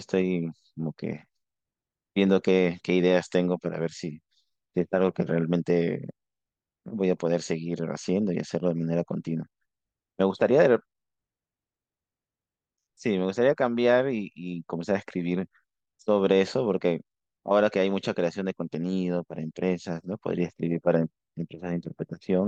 estoy como que viendo qué, qué ideas tengo para ver si, si es algo que realmente voy a poder seguir haciendo y hacerlo de manera continua. Me gustaría de Sí, me gustaría cambiar y, y comenzar a escribir sobre eso, porque ahora que hay mucha creación de contenido para empresas, ¿no? Podría escribir para em- empresas de interpretación